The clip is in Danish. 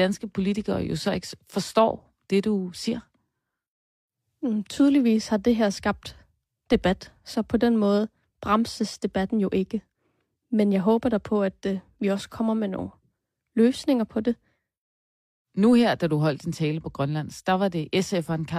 danske politikere jo så ikke forstår det, du siger? Mm, tydeligvis har det her skabt debat, så på den måde bremses debatten jo ikke. Men jeg håber der på, at øh, vi også kommer med nogle løsninger på det. Nu her, da du holdt din tale på Grønlands, der var det SF'eren